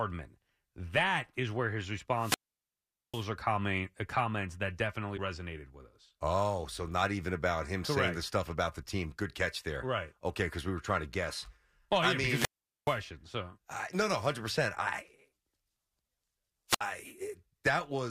Hardman. That is where his response are comment, uh, comments that definitely resonated with us. Oh, so not even about him Correct. saying the stuff about the team. Good catch there. Right. Okay, because we were trying to guess. Well, yeah, I mean, question. So I, no, no, hundred percent. I, I, that